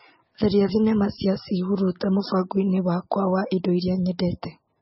Tharia thinema cia ciĩburuta mũbango-inĩ wakwa wa indo iria nyendete .